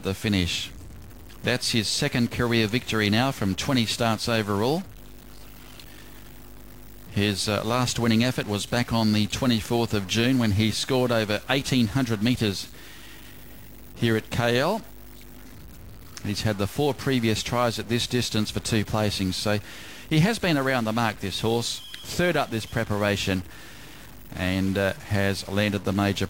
the finish. That's his second career victory now from 20 starts overall. His uh, last winning effort was back on the 24th of June when he scored over 1,800 metres here at KL. He's had the four previous tries at this distance for two placings, so he has been around the mark, this horse. Third up this preparation, and uh, has landed the major